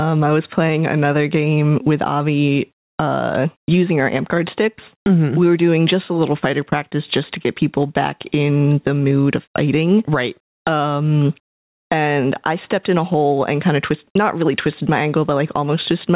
um, I was playing another game with Avi uh, using our Amtgard sticks. Mm-hmm. We were doing just a little fighter practice just to get people back in the mood of fighting. Right. Um, and I stepped in a hole and kind of twist, not really twisted my ankle, but like almost twisted my